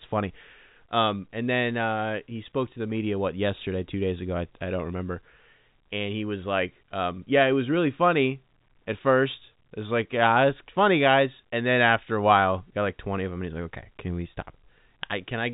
funny. Um, and then uh, he spoke to the media what yesterday, two days ago, I, I don't remember. And he was like, um, yeah, it was really funny at first. It's like, yeah, it's funny, guys. And then after a while, got like 20 of them, and he's like, okay, can we stop? I can I